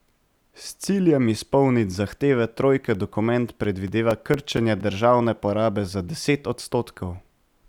S ciljem izpolniti zahteve trojke dokument predvideva krčenje državne porabe za deset odstotkov.